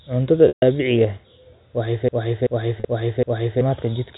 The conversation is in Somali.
Cuntada dabiiciga ahi waxay caafimaadka jidhka.